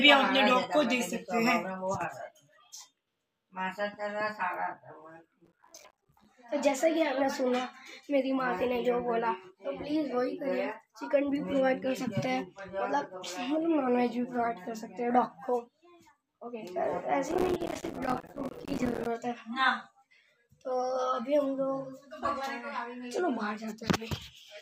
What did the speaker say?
भी अपने डॉग को दे तो सकते हैं तो जैसा कि आपने सुना मेरी माँ ने जो बोला तो प्लीज़ वही करिए चिकन भी प्रोवाइड कर सकते हैं मतलब नॉन वेज भी प्रोवाइड कर सकते हैं डॉग को ओके सर ऐसे तो में कैसे ब्लॉक फ्रूट की ज़रूरत है तो अभी हम लोग चलो बाहर जाते हैं